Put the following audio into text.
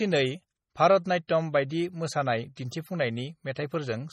भरतनाट्यम बायदि मोसानाय दिन्थिफुंनायनि मेथायफोरजों